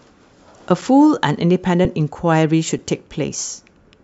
a full and independent inquiry should take place